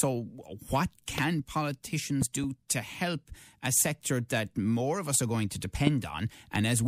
So what can politicians do to help a sector that more of us are going to depend on? And as